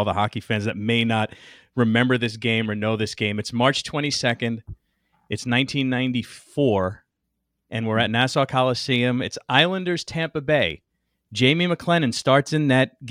all the hockey fans that may not remember this game or know this game. It's March 22nd. It's 1994 and we're at Nassau Coliseum. It's Islanders Tampa Bay. Jamie McLennan starts in net,